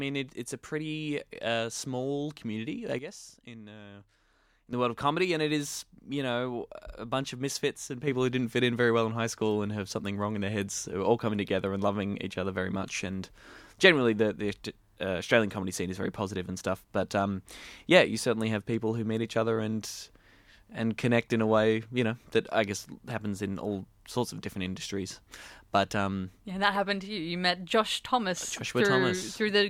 mean, it, it's a pretty uh, small community, I guess, in uh, in the world of comedy, and it is you know a bunch of misfits and people who didn't fit in very well in high school and have something wrong in their heads, all coming together and loving each other very much. And generally, the the uh, Australian comedy scene is very positive and stuff. But um, yeah, you certainly have people who meet each other and and connect in a way you know that I guess happens in all sorts of different industries. But um, yeah, that happened to you. You met Josh Thomas, Joshua through, Thomas. through the